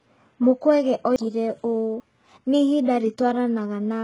Mũkwege oigire ũũ: "Nĩ ihinda rĩtwaranaga na